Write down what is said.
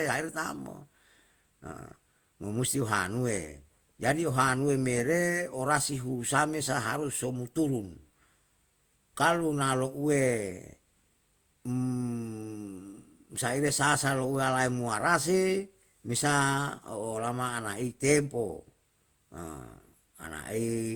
ahirtamo musti hunahunue jadi o hanue mere orasi husame saha turun kalu naloue um sairesa sa lou uwalamae muarase bisa o lama ana ai tempo ana ai